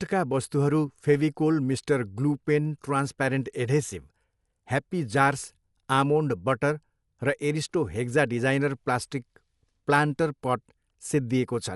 वस्तुहरू Fevicol mister glue pen transparent adhesive, happy jars almond butter र Aristo hexa designer plastic planter pot सिद्धिएको छन्